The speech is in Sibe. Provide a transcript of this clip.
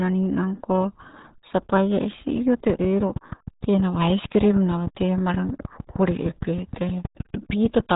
ninanko sapaia isi iio te, te lelu, tenawa ais krim nawa tee amala kole epe te, pito